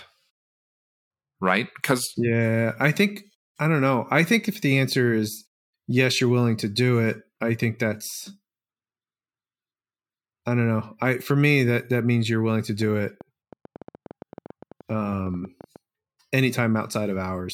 Right? Cuz Yeah, I think I don't know. I think if the answer is yes, you're willing to do it, I think that's I don't know. I for me that that means you're willing to do it um anytime outside of hours.